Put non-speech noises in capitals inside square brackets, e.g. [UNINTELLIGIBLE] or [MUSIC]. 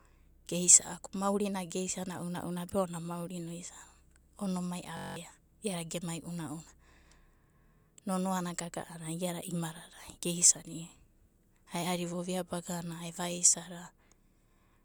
geisa'u ku maurina geisana unauna be ona maurina oisana. Ona omamai avea iada ge unauna nonoana gaga'ana [UNINTELLIGIBLE] iada geisana. Ae'adi ovia bagana eva isada